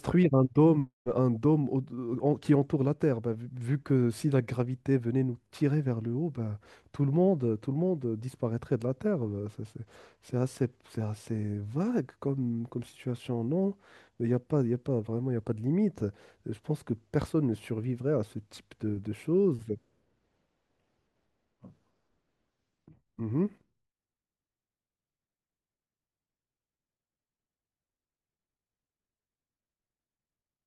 construire un dôme, un dôme au- en- qui entoure la Terre. Bah, vu vu que si la gravité venait nous tirer vers le haut, bah, tout le monde, tout le monde disparaîtrait de la Terre. Bah, ça, c'est c'est assez, c'est assez vague comme, comme situation, non? Il n'y a pas, il y a pas vraiment, il y a pas de limite. Je pense que personne ne survivrait à ce type de, de choses. Mhm.